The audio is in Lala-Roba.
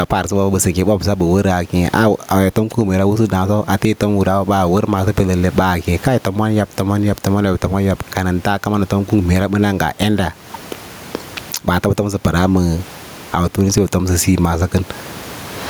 a para liura kənso boɓosa ale ɓə wərə fom kung mee usu naso ate yi fom usutu bas wəng maaso a ken aí fomon tomon yab tomou yab kan taa nə fom kung ɓəna ngaa yadda baafa tomsə pəraa ma putsai tomsə swee masa.